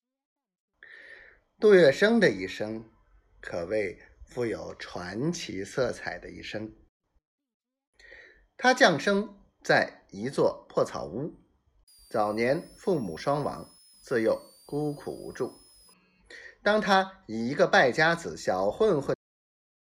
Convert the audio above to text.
杜月笙的一生，可谓富有传奇色彩的一生。他降生在一座破草屋，早年父母双亡，自幼。孤苦无助。当他以一个败家子、小混混